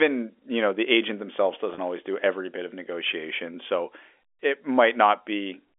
even, you know, the agent themselves doesn't always do every bit of negotiation. So it might not be